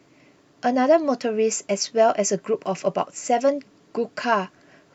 another motorist as well as a group of about seven Gurkha